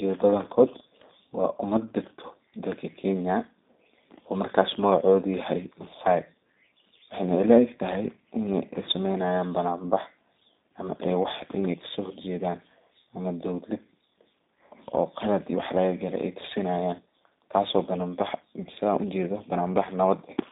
jeedoh bathankoot, wa umaad degtoh, dadka Kenya oo markas magacootha oo yahay massay waxa ila egtahay ini ay sameeynahayin bananbax amah ini wax kaso horjeethan, amah dowlaat oo Qalat iyo wax laga kalay toosinayin taasi bananbax setha u jeedoh bananbax nawatheet eh.